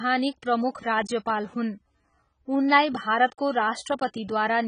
प्रमुख राज्यपाल हुन्, उनलाई भारतको राष्ट्रपतिद्वारा